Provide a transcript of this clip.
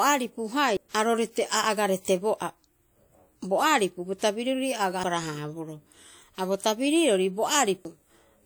aripu haia a ro rete, a aga retebo a. Bo aripu bo tabirirori a aga atukara- haaboroo, ha bo tabirirori bo aripu